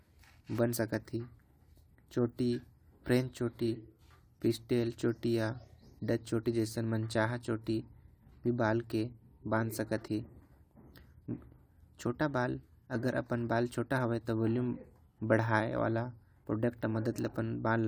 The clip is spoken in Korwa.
बन सकत ही चोटी प्रेम चोटी पिस्टल चोटिया जैसन मनचाहा चोटी। अपन बाल के बांध सकत ही छोटा बाल अगर अपन बाल छोटा होए तो बढ़ाई। वाला प्रोडक्ट के मदद लगा अपन बाल